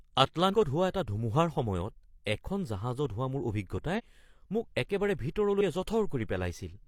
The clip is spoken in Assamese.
আটলাণ্টিকত হোৱা এটা ধুমুহাৰ সময়ত এখন জাহাজত হোৱা মোৰ অভিজ্ঞতাই মোক একেবাৰে ভিতৰলৈকে জঠৰ কৰি পেলাইছিল!